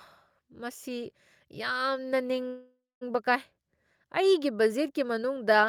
ꯃꯁꯤ ꯌꯥꯝꯅ ꯅꯤꯡꯕ ꯀꯥꯏ ꯫ ꯑꯩꯒꯤ ꯕꯖꯦꯠꯀꯤ ꯃꯅꯨꯡꯗ